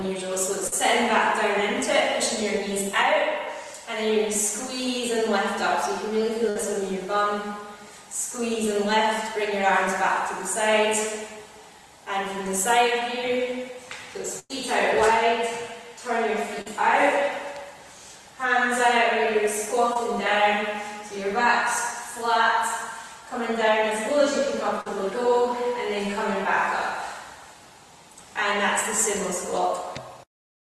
than usual. So it's sitting back down into it, pushing your knees out, and then you're going to squeeze and lift up. So you can really feel this under your bum. Squeeze and lift, bring your arms back to the side, And from the side view, those feet out wide, turn your feet out. Hands out where you're squatting down, so your back's flat, coming down as low as you can comfortably go, and then coming back up. And that's the sumo squat.